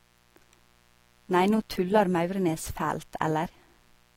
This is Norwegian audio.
Nei no tullar Maurnes fælt , eller?